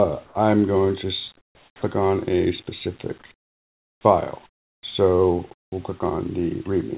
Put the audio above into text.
I'm going to click on a specific file. So we'll click on the README.